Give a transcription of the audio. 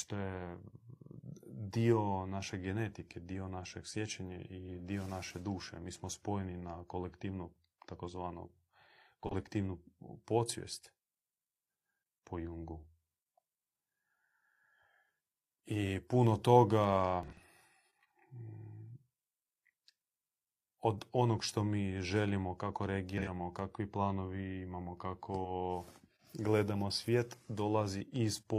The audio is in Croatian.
to je dio naše genetike, dio našeg sjećanja i dio naše duše. Mi smo spojeni na kolektivnu, takozvanu kolektivnu podsvijest po Jungu. I puno toga od onog što mi želimo, kako reagiramo, kakvi planovi imamo, kako gledamo svijet, dolazi iz,